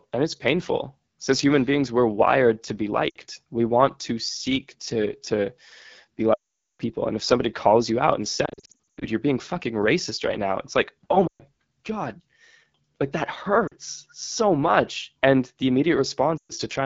and it's painful. So as human beings, we're wired to be liked. We want to seek to to be liked people. And if somebody calls you out and says, "Dude, you're being fucking racist right now," it's like, "Oh god." Like that hurts so much. And the immediate response is to try